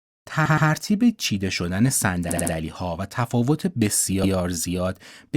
ترتیب چیده شدن سندلی ها و تفاوت بسیار زیاد